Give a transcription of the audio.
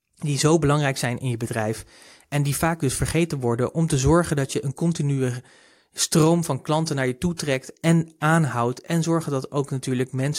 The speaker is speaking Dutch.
die zo belangrijk zijn in je bedrijf en die vaak dus vergeten worden om te zorgen dat je een continue stroom van klanten naar je toe trekt en aanhoudt. En zorgen dat ook natuurlijk mensen